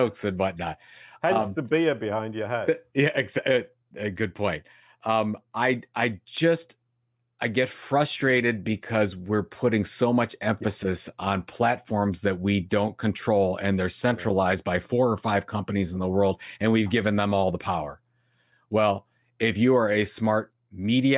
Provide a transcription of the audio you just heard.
jokes and whatnot. Hence um, the beer behind your head. yeah, ex- uh, a good point. Um, I I just I get frustrated because we're putting so much emphasis on platforms that we don't control and they're centralized by four or five companies in the world, and we've given them all the power. Well, if you are a smart media